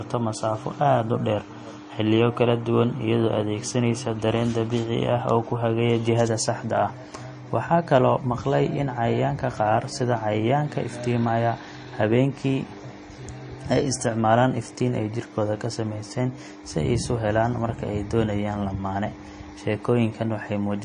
karto masaafo aad u dheer, xilliyo kala duwan, iyadoo adeegsanaysa dareen dabiici ah oo ku hagaya jihada saxda ah. Waxaan kaloo maqlay in cayayaanka qaar, sida cayayaanka iftiimaya habeenkii , ay isticmaalaan iftiin ay jirkooda ka samaystaan si ay isu helaan marka ay doonayaan lammaane. Sheekooyinkan waxay